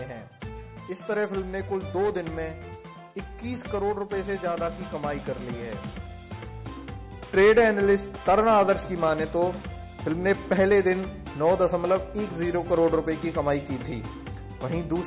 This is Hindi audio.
हैं इस तरह फिल्म ने कुल दो दिन में 21 करोड़ रुपए से ज्यादा की कमाई कर ली है ट्रेड एनालिस्ट तरण आदर्श की माने तो फिल्म ने पहले दिन नौ दशमलव एक जीरो करोड़ रुपए की कमाई की थी वहीं